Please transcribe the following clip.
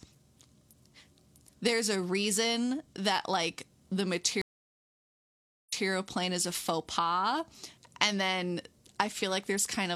there's a reason that like the material plane is a faux pas and then I feel like there's kind